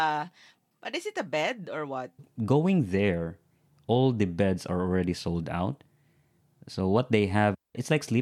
yeah. But is it a bed or what? Going there, all the beds are already sold out. So what they have, it's like sleeping